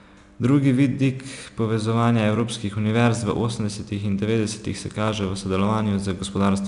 Drugi vidik povezovanja evropskih univerz v osemdesetih in devetdesetih se kaže v sodelovanju z gospodarstvom.